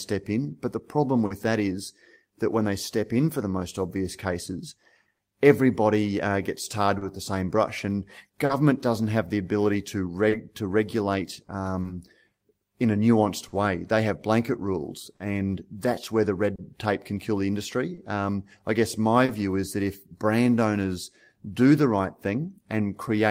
step in. But the problem with that is that when they step in for the most obvious cases, everybody uh, gets tarred with the same brush, and government doesn't have the ability to reg- to regulate um, in a nuanced way. They have blanket rules, and that's where the red tape can kill the industry. Um, I guess my view is that if brand owners do the right thing and create